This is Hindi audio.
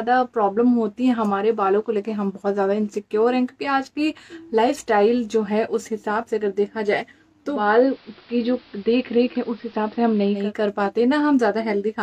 ज़्यादा प्रॉब्लम होती है हमारे बालों को लेके हम बहुत ज़्यादा इनसिक्योर हैं क्योंकि आज की स्टाइल जो है उस हिसाब से अगर देखा जाए तो बाल की जो देख रेख है उस हिसाब से हम नहीं कर पाते ना हम ज़्यादा हेल्दी